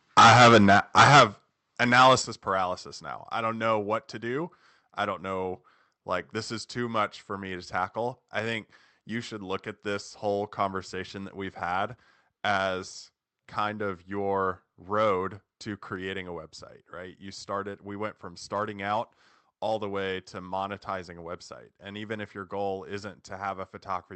i have a na- i have analysis paralysis now. I don't know what to do. I don't know like this is too much for me to tackle. I think you should look at this whole conversation that we've had as kind of your road to creating a website, right? You started we went from starting out all the way to monetizing a website. And even if your goal isn't to have a photography